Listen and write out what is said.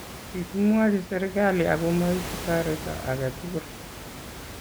kikimwochi serkali ako maibu toreto age tugul